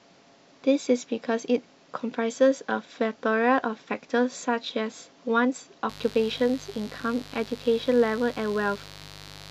this is because it comprises a plethora of factors such as one's occupation income education level and wealth